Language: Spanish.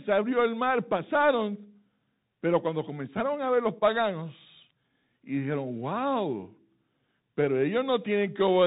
se abrió el mar, pasaron, pero cuando comenzaron a ver los paganos y dijeron, wow, pero ellos no tienen que